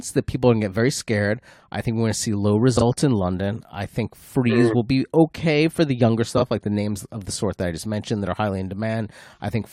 that people are going to get very scared. I think we're going to see low results in London. I think Frieze mm. will be okay for the younger stuff, like the names of the sort that I just mentioned that are highly in demand. I think